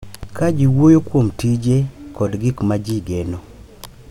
Ka ji wuoyo kuom tije kod gik ma ji geno,